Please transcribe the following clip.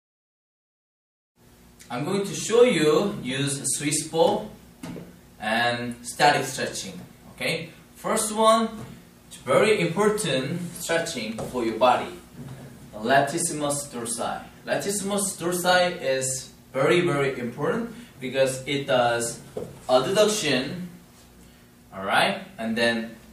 I'm going to show you use Swiss ball and static stretching. Okay, first one, it's very important stretching for your body latissimus dorsi. Latissimus dorsi is very, very important because it does adduction, all right, and then